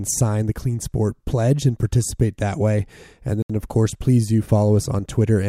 sign the Clean Sport Pledge and participate that way. And then, of course, please do follow us on Twitter and